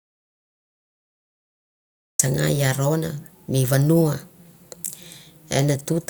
tsanga i aron mi vanua e natu